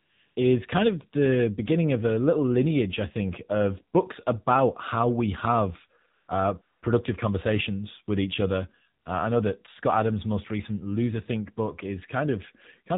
is kind of the beginning of a little lineage, I think, of books about how we have uh, productive conversations with each other. Uh, I know that Scott Adams' most recent Loserthink book is kind of kind